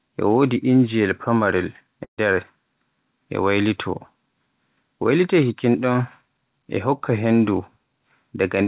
e wodi injiyel famarel e nder e waylito. Waylitaaki kin ɗon e hokka hendu daga